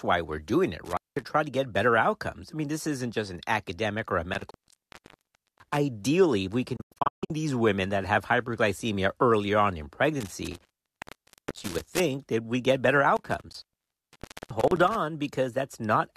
why we're doing it, try to get better outcomes. I mean, this isn't just an academic or a medical Ideally, if we can find these women that have hyperglycemia earlier on in pregnancy, think that we get better on, because that's not